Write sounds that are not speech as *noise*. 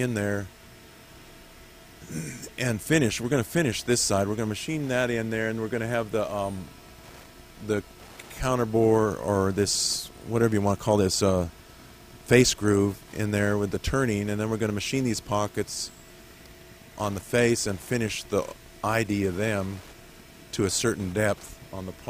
in there *clears throat* and finish. We're going to finish this side. We're going to machine that in there, and we're going to have the um, the counterbore or this whatever you want to call this uh, face groove in there with the turning, and then we're going to machine these pockets on the face and finish the ID of them to a certain depth on the